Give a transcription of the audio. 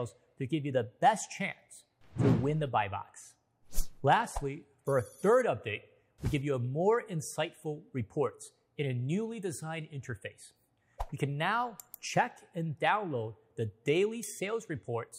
to give you the best chance to win the buy box. Lastly, for a third update, we give you a more insightful reports in a newly designed interface. You can now check and download the daily sales reports